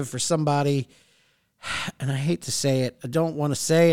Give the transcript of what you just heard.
for somebody. And I hate to say it, I don't want to say